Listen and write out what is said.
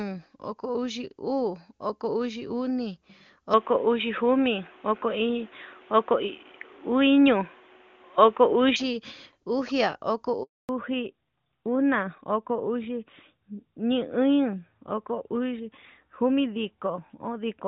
oon, oko uxi uu, oko uxi oni, oko uxi komi, oko iin, oko in uu iño, oko uxi uxia, oko uxi una, oko uxi ñeon, oko uxi, komidiko, ondiko.